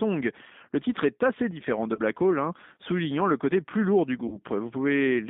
Song. Le titre est assez différent de Black Hole, hein, soulignant le côté plus lourd du groupe. Vous pouvez